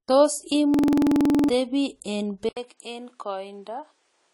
tos imuch itebi eng' beek eng' koindo?